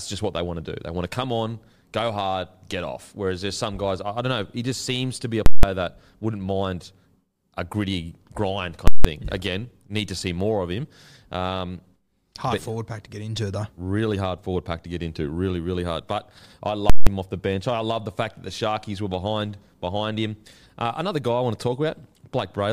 just what they want to do. They want to come on, go hard, get off. Whereas there's some guys, I, I don't know, he just seems to be a player that wouldn't mind a gritty grind kind thing. Yeah. Again, need to see more of him. Um, hard forward pack to get into, though. Really hard forward pack to get into. Really, really hard. But I loved him off the bench. I love the fact that the Sharkies were behind behind him. Uh, another guy I want to talk about, Blayke Brailey.